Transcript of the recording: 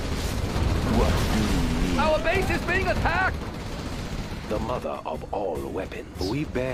What do our base is being attacked! The mother of all weapons. We bear